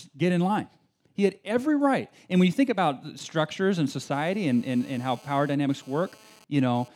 just get in line. He had every right. And when you think about structures and society and, and, and how power dynamics work, you know,